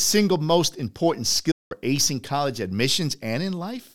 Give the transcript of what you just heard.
single most important skill for acing college admissions and in life.